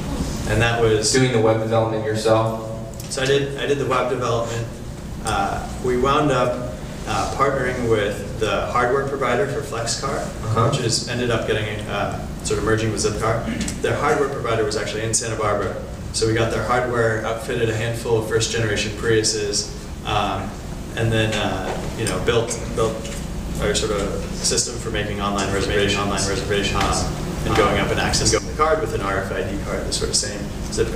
and that was... Doing the web development yourself? So I did, I did the web development. Uh, we wound up uh, partnering with the hardware provider for Flexcar, uh -huh. which is, ended up getting uh, sort of merging with Zipcar. Their hardware provider was actually in Santa Barbara. So we got their hardware, outfitted a handful of first generation Priuses, um, and then uh, you know built built our sort of system for making online reservations um, and going up and accessing the card with an RFID card, the sort of same Zipcar